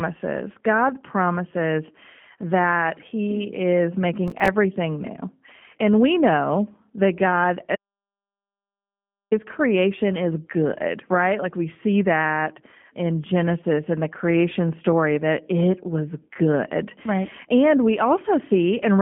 promises, God promises that He is making everything new, and we know that God, as his creation is good, right? Like we see that in Genesis in the creation story that it was good. Right. And we also see in